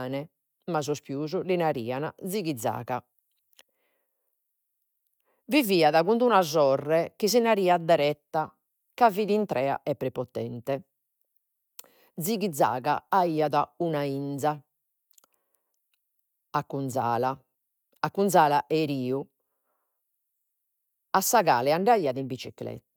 cane, ma sos pius li naraian zighizaga. Viviat cun d'una sorre chi si naraiat deretta ca fit intrea e prepotente, zighizaga aiat una 'inza a a 'e riu a sa cale andaiat in bicicletta.